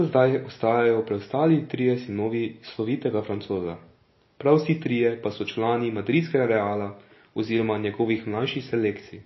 zdaj ostajajo preostali trije sinovi slovitega Francoza, prav vsi trije pa so člani madridskega Reala oziroma njegovih mlajših selekcij.